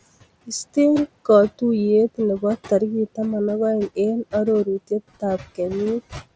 Istee katuiyet nebo tarik taman ak aeng eng arorutab kenyit.